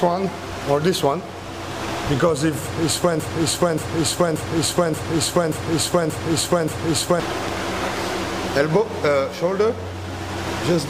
one or this one because if his friend Elbow, uh, shoulder, just